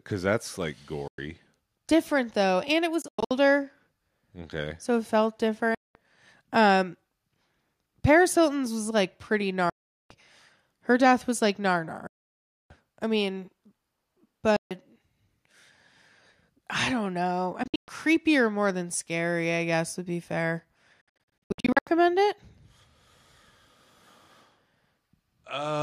Because that's like gory. Different though, and it was older, Okay. so it felt different. Um, Paris Hilton's was like pretty gnarly. Her death was like gnar nar. I mean, but I don't know. I mean, creepier more than scary, I guess would be fair. Would you recommend it? Uh,